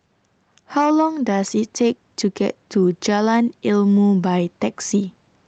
How Long Does IT Take to get to Jalan Ilmu By Taxi